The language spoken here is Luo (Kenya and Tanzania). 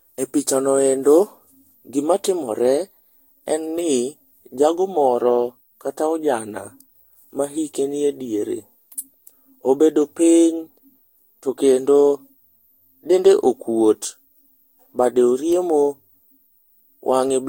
E picha noendo gima timore en ni jago moro kata ojana ma ike nie diere obedo piny to kendo dende okuot bade oriemo wang'e